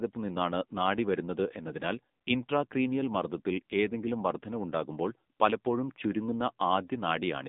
നിന്നാണ് നാഡി വരുന്നത് എന്നതിനാൽ, ഇൻട്രാക്രീനിയൽ മർദ്ദത്തിൽ എന്തെങ്കിലും വർദ്ധനവുണ്ടാകുമ്പോൾ പലപ്പോഴും ചുരുങ്ങുന്ന ആദ്യ നാഡിയാണിത്.